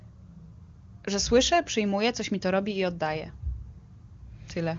że słyszę, przyjmuję, coś mi to robi i oddaję. Tyle.